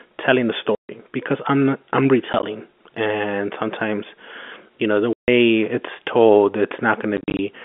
telling the story because I'm I'm retelling and sometimes you know the way it's told it's not going to be